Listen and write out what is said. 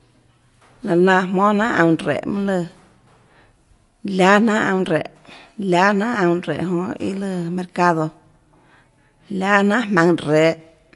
laå laã jmónâ jnanhà aunã réhå mønâ lùã láâ jnanhà aunå réhå láâ jnanhà aunå réhå jonã iã lùã mercado láâ jnanhà jmaønhå rehå